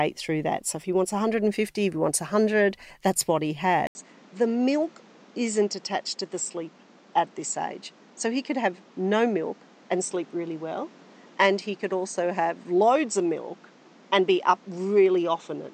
through that. So if he wants 150, if he wants 100, that's what he has. The milk isn't attached to the sleep at this age. So he could have no milk and sleep really well. And he could also have loads of milk and be up really often at